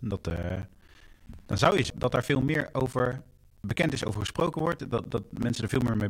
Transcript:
Dat, dan zou je zeggen dat daar veel meer over bekend is, over gesproken wordt. Dat, dat mensen er veel meer mee